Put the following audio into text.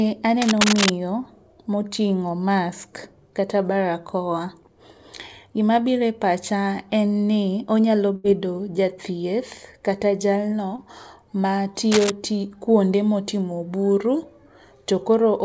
aneno miyo motingó mask kata barakoa. Gima biro e pacha en ni onyalo bedo jathieth kata jalno matiyo kuonde ma otimo buru. To koro